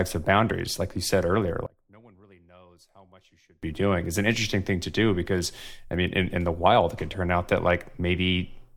types of boundaries like you said earlier like no one really knows how much you should be doing is an interesting thing to do because i mean in, in the wild it can turn out that like maybe